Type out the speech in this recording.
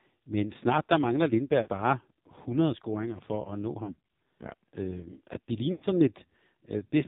Men snart der mangler Lindberg bare 100 scoringer for at nå ham. Ja. Øh, at det ligner sådan et, øh, det er